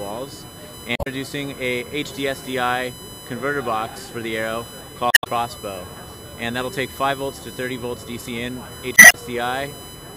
walls. And introducing a HDSDI converter box for the Arrow called Crossbow. And that'll take 5 volts to 30 volts DC in HDSDI,